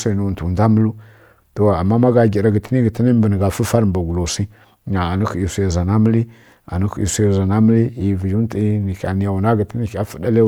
wsai nontǝ ndwa mǝlu to ama manǝgha sǝghǝ gyara ghǝtǝna ndwu mbǝ nigha shiri wsa faru kimbi ghi na ani khi wsai zan mǝli ani khi wsai zana mǝli ˈyi vǝzhintwi niya nwa ka ghǝntǝni nikha mǝlǝ